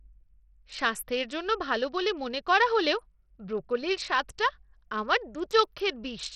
স্বাস্থ্যের জন্য ভালো বলে মনে করা হলেও ব্রকোলির স্বাদটা আমার দু'চক্ষের বিষ।